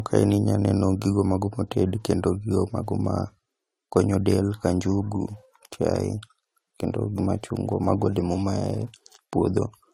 kae ni inya neno gigo mago motedi kendo gigo mago ma konyo del, ka njugu, chae, kendo gi machungwa. Mago olemo ma yae puodho.